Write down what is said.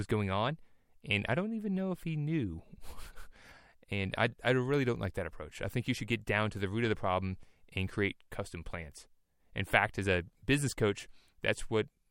was going on, and I don't even know if he knew. and I, I really don't like that approach. I think you should get down to the root of the problem and create custom plans. In fact, as a business coach, that's what